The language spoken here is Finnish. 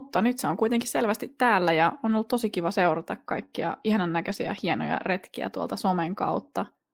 Mutta nyt se on kuitenkin selvästi täällä ja on ollut tosi kiva seurata kaikkia ihanan näköisiä hienoja retkiä tuolta somen kautta.